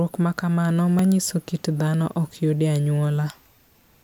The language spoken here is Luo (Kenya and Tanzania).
ma kamano manyiso kit dhano ok yud e anyuola.